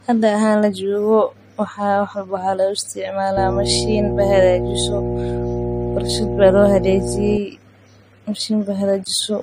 hada lajogo mashinaya hagajiso waxan